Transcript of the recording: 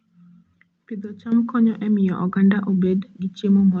Pidho cham konyo e miyo oganda obed gi chiemo